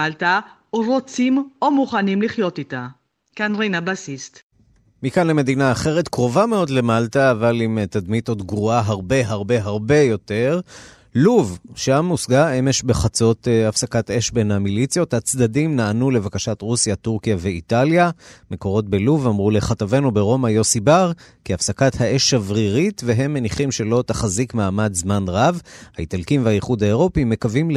מלטה רוצים או מוכנים לחיות איתה. כאן רינה בסיסט. מכאן למדינה אחרת, קרובה מאוד למלטה, אבל עם אה, תדמית עוד גרועה הרבה הרבה הרבה יותר. לוב, שם הושגה אמש בחצות אה, הפסקת אש בין המיליציות. הצדדים נענו לבקשת רוסיה, טורקיה ואיטליה. מקורות בלוב אמרו לכתבנו ברומא יוסי בר כי הפסקת האש שברירית והם מניחים שלא תחזיק מעמד זמן רב. האיטלקים והאיחוד האירופי מקווים